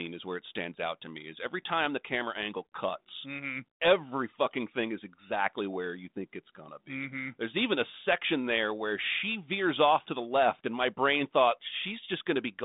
scene is where it stands out to me is every time the camera angle cuts, mm-hmm. every fucking thing is exactly where you think it's gonna be. Mm-hmm. There's even a section there where she veers off to the left, and my brain thought she's just gonna be